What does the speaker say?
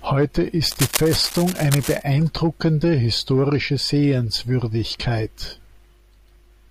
Heute ist die Festung eine beeindruckende historische Sehenswürdigkeit.